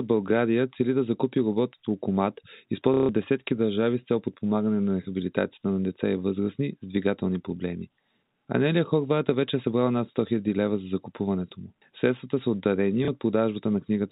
България цели да закупи от Локомат, използван в десетки държави с цел подпомагане на рехабилитацията на деца и възрастни с двигателни проблеми. Анелия Хорвата вече е събрала над 100 000 лева за закупуването му. Средствата са отдарени от продажбата на книгата